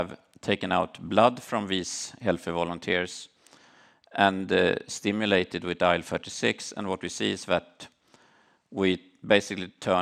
taken out blood from these healthy volunteers and uh, stimulated with IL-36. And what we see is that we basically turn